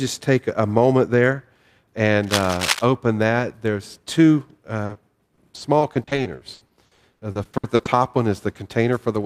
just take a moment there and uh, open that. There's two uh, small containers. The, for the top one is the container for the